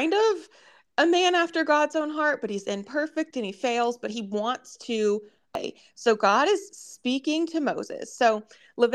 of a man after god's own heart but he's imperfect and he fails but he wants to obey so god is speaking to moses so